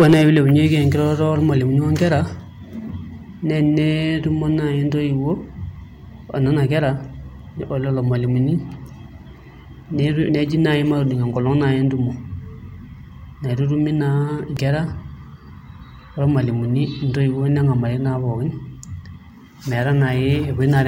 Ore naai pee ilepunyieki enkiroroto ormalimuni onkera naa enetumo naai ntoiwuo o nena kera o lelo malimuni neji naai matudung' enkolong' naai entumo naitutumi naa nkera ormalimuni ntoiwuo neng'amari naa pookin metaa naai epuoi naa